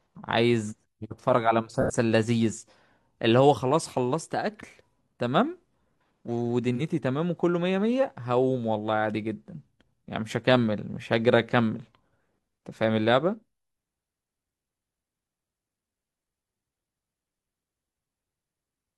عايز اتفرج على مسلسل لذيذ اللي هو خلاص خلصت اكل تمام ودنيتي تمام وكله مية مية هقوم والله عادي جدا يعني مش هكمل مش هجري اكمل انت فاهم اللعبة